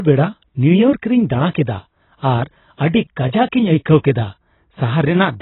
ᱵᱮᱲᱟ ᱱᱤᱭᱩ ᱤᱭᱚᱨᱠ ᱨᱮᱧ ᱫᱟᱲᱟᱠᱮᱫᱟ ᱟᱨ ᱟᱹᱰᱤ ᱠᱟᱡᱟᱠ ᱤᱧ ᱟᱹᱭᱠᱟᱹᱣ ᱠᱮᱫᱟ ᱾ ᱥᱟᱦᱟᱨ ᱨᱮᱱᱟᱜ